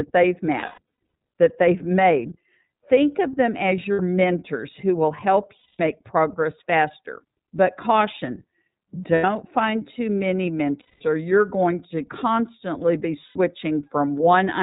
that they've made that they've made. Think of them as your mentors who will help make progress faster. But caution don't find too many mentors, or you're going to constantly be switching from one